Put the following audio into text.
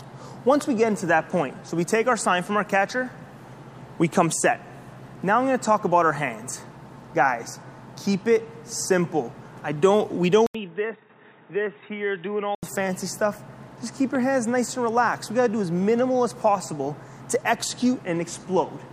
Once we get into that point, so we take our sign from our catcher, we come set. Now I'm gonna talk about our hands. Guys, keep it simple. I don't, we don't need this this here, doing all the fancy stuff. Just keep your hands nice and relaxed. We gotta do as minimal as possible to execute and explode.